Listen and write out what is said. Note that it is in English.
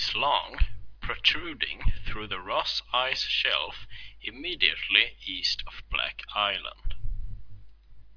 is long, protruding through the Ross Ice Shelf immediately east of Black Island.